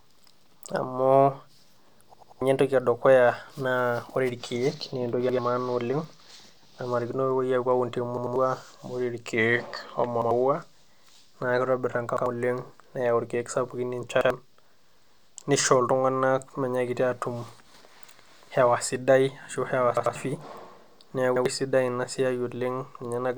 amu ore nye entoki edukuya ore irkiek na entoki edukuya oleng nannarikino nepuoi aun temurua amu ore rkiek omaua na kitobir enkang oleng, neyau irkiek sapukin enchan nisho ltunganak minyakiti atum hewa sidai hewa safi neaku aisidai inasiai oleng ninye nagira